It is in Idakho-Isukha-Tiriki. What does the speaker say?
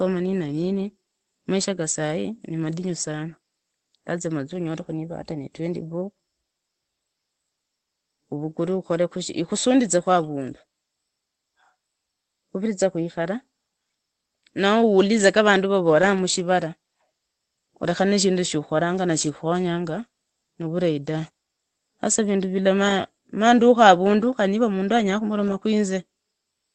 nini na nini, maisha ga sai nimutingu sana lazima ungolekha ata kama niva ni 20bob. Uvugure uguree ikusundizekha avandu khaririza khuikhala noo uhulize ga vandu vavoraa mushitala uvekhane na shindu shikhukhenyanga nuvulai ta sasa vindu villa maanduka avandu khari mundu nanyalakhumuloma nwinzi,